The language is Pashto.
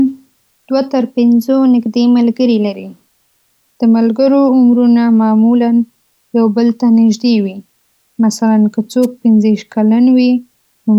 دوه تر پنځو نږدې ملګري لري. د ملګرو عمرونه معمولاً یو بل ته نږدې وي، مثلاً که څوک پنځه ويشت کلن وي، نو